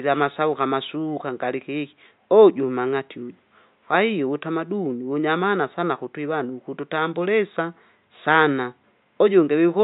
amasawuka amasuka ngalikeki, uju mmang'ati uju. Kwahiyo uvitamaduni wunyamana sana kutwivanu wukututambulisa! sana, ujunge